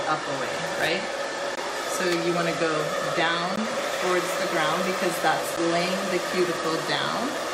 up away, right? So you want to go down towards the ground because that's laying the cuticle down